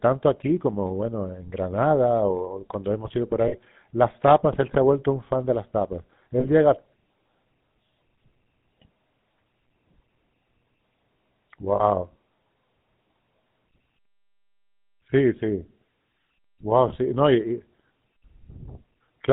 tanto aquí como, bueno, en Granada o cuando hemos ido por ahí, las tapas, él se ha vuelto un fan de las tapas. Él llega, wow, sí, sí, wow, sí. No, y, y-